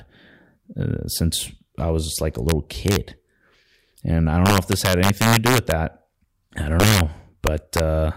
uh, since I was like a little kid. And I don't know if this had anything to do with that. I don't know. But uh,